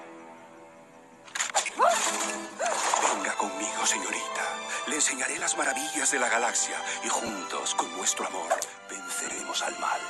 enseñaré las maravillas de la galaxia y juntos, con nuestro amor, venceremos al mal.